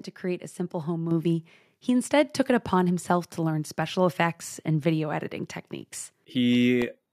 to create a simple home movie, he instead took it upon himself to learn special effects and video editing techniques. He